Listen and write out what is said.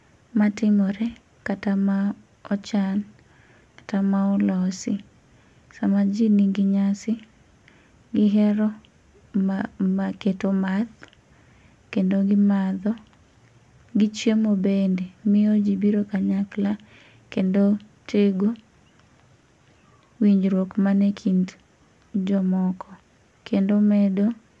matimore kata ma ochan kata ma olosi samaji nigi nyasi gihero gimaketo math kendo gimatho, gi chiemo bende miyo ji biro kanyakla kendo tego winjruok mie kind jomoko kendo medo